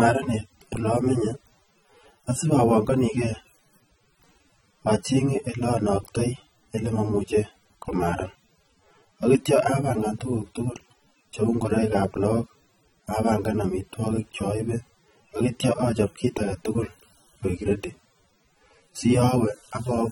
maranet ole amenye, asip abanganike achenge ele anoktoi ele momuche komaran, ak ityo abangan tuguk tugul cheu ngoroikab lagok, abangan amitwogik cho aibe ak ityo achop kiit ake tugul koek ready. Si yowe ak